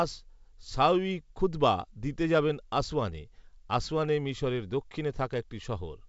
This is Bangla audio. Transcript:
আস সাউঈ খুতবা দিতে যাবেন আসওয়ানে। আসওয়ানে মিশরের দক্ষিণে থাকা একটি শহর